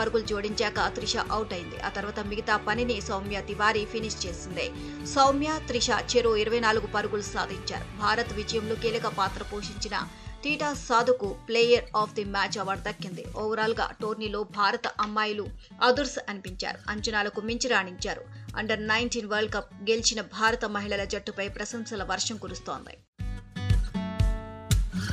పరుగులు జోడించాక త్రిష అవుట్ అయింది ఆ తర్వాత మిగతా పనిని సౌమ్య తివారీ ఫినిష్ చేసింది సౌమ్య త్రిష చెరో ఇరవై నాలుగు పరుగులు సాధించారు భారత్ విజయంలో కీలక పాత్ర పోషించిన టీటా సాధుకు player of the match award దక్కింది ఓవరాల్గా టోర్నీలో భారత అమ్మాయిలు అదుర్స్ అనిపించారు అంచనాలకు మించి రాణించారు అండర్ నైన్టీన్ వరల్డ్ కప్ గెలిచిన భారత మహిళల జట్టుపై ప్రశంసల వర్షం కురుస్తోంది